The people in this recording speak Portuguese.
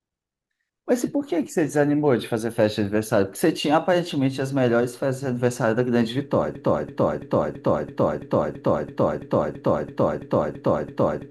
Mas e por que que você desanimou de fazer festa de aniversário? Porque você tinha aparentemente as melhores festas de aniversário da Grande Vitória,